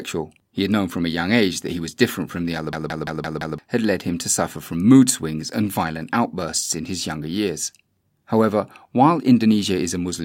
He had known from a young age that he was different from the other had led him to suffer from mood swings and violent outbursts in his younger years. However, while Indonesia is a Muslim